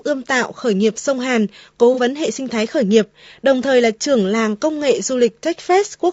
Ươm tạo Khởi nghiệp Sông Hàn, Cố vấn hệ sinh thái khởi nghiệp, đồng thời là trưởng làng công nghệ du lịch TechFest Quốc